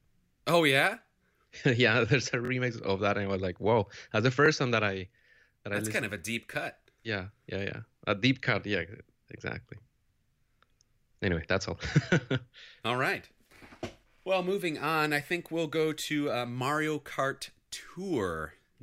Oh yeah. yeah, there's a remix of that, and I was like, "Whoa!" That's the first time that I that That's I. That's kind of a deep cut. Yeah, yeah, yeah. A deep cut. Yeah, exactly anyway, that's all. all right. Well, moving on, I think we'll go to uh, Mario Kart Tour